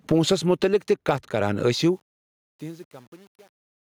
پونٛسس متعلق تہِ كتھ كران ٲسِو،' تہٕنٛزِ كمپنی كیٛاہ حٔیثیت